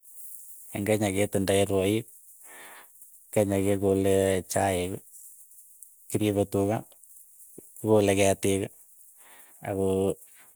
Eng' kenya ketindoi rwaik, kenya kekole chaik. kiripe tuka, kikole ketiik ako.